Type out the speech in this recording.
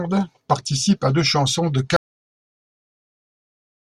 participe à deux chansons de Cannibal